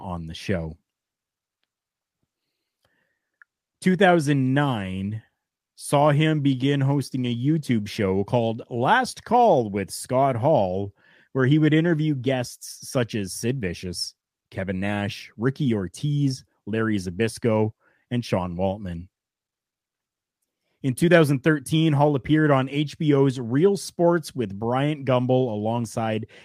on the show. 2009 saw him begin hosting a YouTube show called Last Call with Scott Hall, where he would interview guests such as Sid Vicious, Kevin Nash, Ricky Ortiz, Larry Zbyszko, and Sean Waltman. In 2013, Hall appeared on HBO's Real Sports with Bryant Gumbel alongside